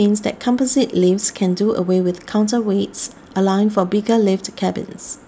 means that composite lifts can do away with counterweights allowing for bigger lift cabins